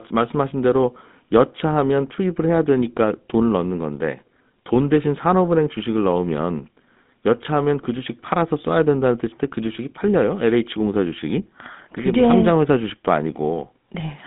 말씀하신 대로 여차하면 투입을 해야 되니까 돈을 넣는 건데 돈 대신 산업은행 주식을 넣으면 여차하면 그 주식 팔아서 써야 된다는 뜻인데 그 주식이 팔려요? LH공사 주식이? 그게, 뭐 그게... 뭐 상장회사 주식도 아니고. 네,